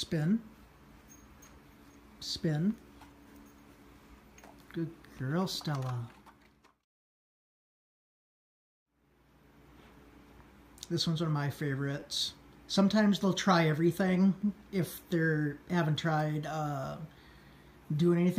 Spin. Spin. Good girl, Stella. This one's one of my favorites sometimes they'll try everything if they're haven't tried uh, doing anything